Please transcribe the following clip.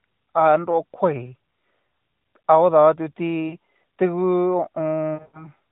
a nro kuai a o davatuti tangu ho o on.